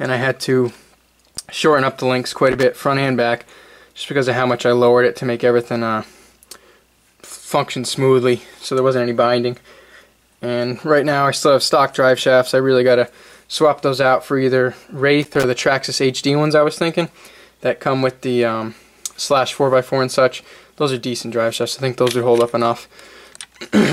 and I had to shorten up the links quite a bit front and back just because of how much I lowered it to make everything uh, function smoothly so there wasn't any binding and right now I still have stock drive shafts I really gotta swap those out for either Wraith or the Traxxas HD ones I was thinking that come with the um, slash 4x4 and such those are decent drive shafts I think those would hold up enough